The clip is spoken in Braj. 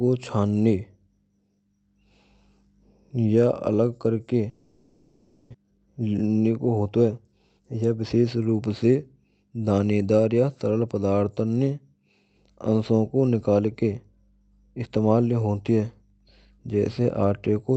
ko channe ya alag Karke krne ko hot h. Ye vishesh roop se danedar ya taralpadharthan ne ansho ko nikalke istemal mein hoti hai jaise ate ko